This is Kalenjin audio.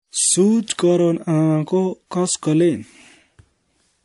Suut Karon anan ko koskolen